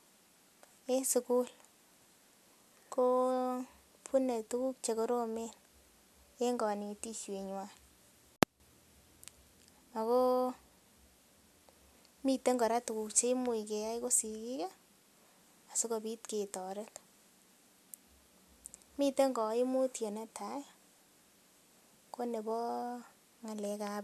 en sukul ko bune tuguk chekoromen en konetisiet nywan ako miten kora chekimuch keyai kokisigik ih asikemuch ketoret miten koimutyet netaa ko nebo ng'alek ab